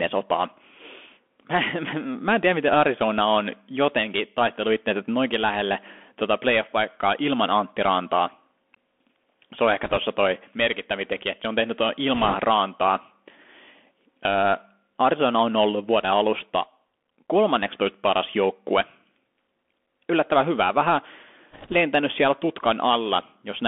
sotaan mä, mä en tiedä, miten Arizona on jotenkin taistellut itsensä noinkin lähelle tota playoff-paikkaa ilman Antti Rantaa. Se on ehkä tuossa toi merkittävin tekijä, että se on tehnyt tuon ilman Rantaa. Öö, Arizona on ollut vuoden alusta 13 paras joukkue. Yllättävän hyvää, vähän lentänyt siellä tutkan alla, jos